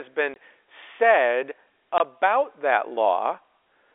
been said about that law